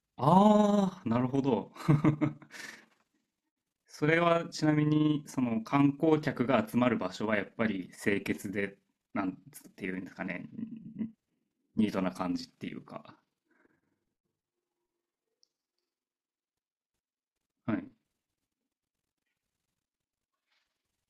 ああ、なるほど。それはちなみに、その観光客が集まる場所はやっぱり清潔で、なんっていうんですかね、ニートな感じっていうか。はい。